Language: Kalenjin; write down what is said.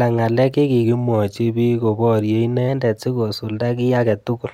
ngalek chekikimwochi bik ko borye inendet sikosulda ki age tugul.